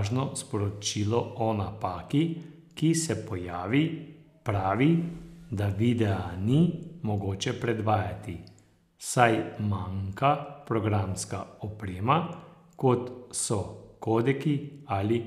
lažno sporočilo o napaki, ki se pojavi, pravi, da videa ni mogoče predvajati, saj manjka programska oprema kot so kodeki ali